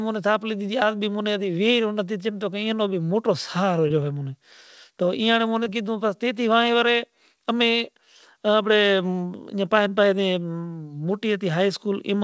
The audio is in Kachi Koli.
مونے تھاپلی دیدھی۔ آج بھی مونے دی ویر اونا دی چیم تو کے اینوں بھی موٹو سہارو جووے منے۔ تو اینیٹا مونے بھی گھیدوں پس تے تی وائیں ورے امے اپڑے آ منجھا پاھے پاھے ام موٹی ھتی ھائے اسکول ایما